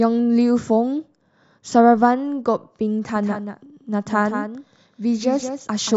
Yong Lew Foong Saravanan Vijesh Ashok